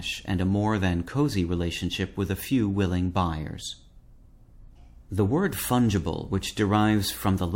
and a more than cozy relationship with a few willing buyers. The word fungible, which derives from the